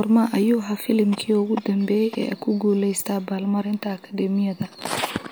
goorma ayuu ahaa filimkii ugu dambeeyay ee ku guuleysta abaalmarinta akadeemiyadda